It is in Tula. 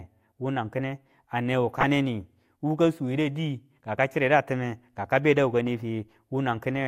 wu nang kine ane wukane ni wunan kine muka suwe da di ka ka chire da time, ka ka be da wukane fiye wu mamg kinewe,